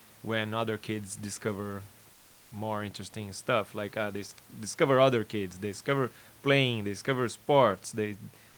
when other kids discover more interesting stuff like uh, they s- discover other kids they discover playing they discover sports they